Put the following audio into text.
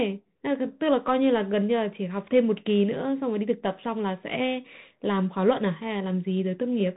thế. À, Tức là coi như là gần như là chỉ học thêm một kỳ nữa xong rồi đi thực tập xong là sẽ làm khóa luận à hay là làm gì rồi tốt nghiệp.